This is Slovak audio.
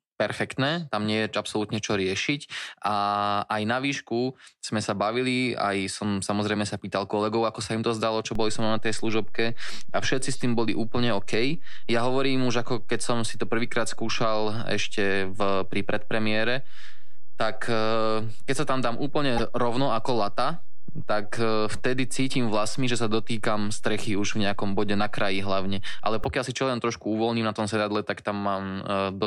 perfektné, tam nie je absolútne čo riešiť a aj na výšku sme sa bavili, aj som samozrejme sa pýtal kolegov, ako sa im to zdalo, čo boli som na tej služobke a všetci s tým boli úplne OK. Ja hovorím už ako keď som si to prvýkrát skúšal ešte v, pri predpremiére, tak eh, keď sa tam dám úplne rovno ako lata, tak e, vtedy cítim vlastmi, že sa dotýkam strechy už v nejakom bode na kraji hlavne. Ale pokiaľ si čo len trošku uvoľním na tom sedadle, tak tam mám e,